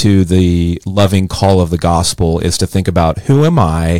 the loving call of the gospel is to think about who am I